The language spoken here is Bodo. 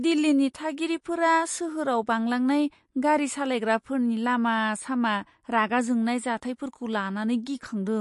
दिल्लीनि थागिरिफोरा सोहोराव बांलांनाय गारि सालायग्राफोरनि लामा सामा रागा जोंनाय जाथायफोरखौ लानानै गिखांदों।